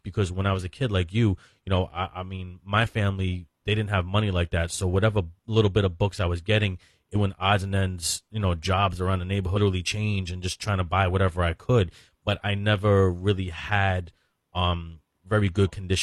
because when I was a kid like you, you know, I, I mean, my family they didn't have money like that, so whatever little bit of books I was getting, doing odds and ends, you know, jobs around the neighborhood, literally change and just trying to buy whatever I could. But I never really had um, very good condition